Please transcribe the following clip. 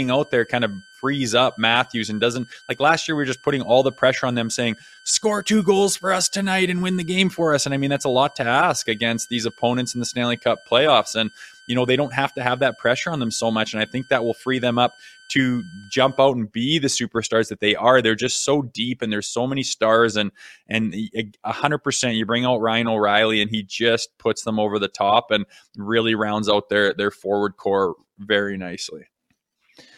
out there kind of frees up Matthews and doesn't like last year we were just putting all the pressure on them saying score two goals for us tonight and win the game for us and I mean that's a lot to ask against these opponents in the Stanley Cup playoffs and you know they don't have to have that pressure on them so much and I think that will free them up to jump out and be the superstars that they are they're just so deep and there's so many stars and and 100% you bring out Ryan O'Reilly and he just puts them over the top and really rounds out their their forward core very nicely.